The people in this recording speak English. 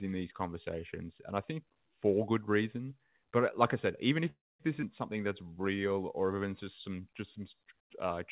in these conversations, and I think for good reason. But uh, like I said, even if this isn't something that's real or even just some just some uh,